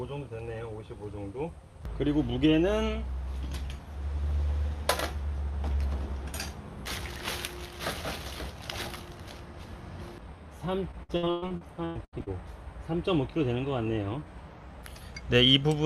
정도 됐네요 55 정도 그리고 무게는 한 3.5kg 3.5kg 되는 것 같네요 네 이